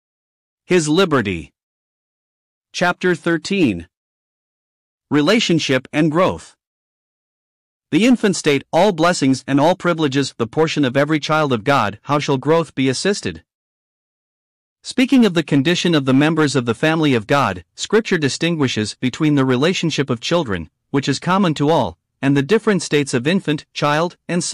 His Liberty. Chapter 13 Relationship and Growth. The infant state, all blessings and all privileges, the portion of every child of God, how shall growth be assisted? Speaking of the condition of the members of the family of God, Scripture distinguishes between the relationship of children, which is common to all, and the different states of infant, child, and